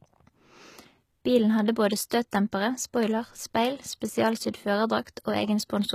Bilen hadde både støtdempere, spoiler, speil, spesialsydd førerdrakt og egen sponsor.